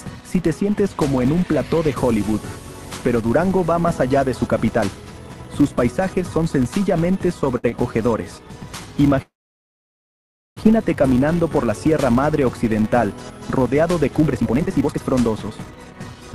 si te sientes como en un plató de Hollywood. Pero Durango va más allá de su capital. Sus paisajes son sencillamente sobrecogedores. Imagínate caminando por la Sierra Madre Occidental, rodeado de cumbres imponentes y bosques frondosos.